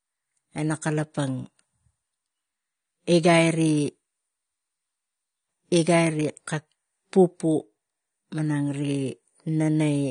e nak kalapang igai iri, igai iri kak malang pupu malang ri nenei